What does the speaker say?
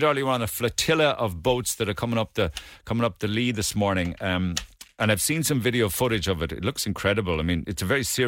earlier on a flotilla of boats that are coming up the coming up the Lee this morning, um, and I've seen some video footage of it. It looks incredible. I mean, it's a very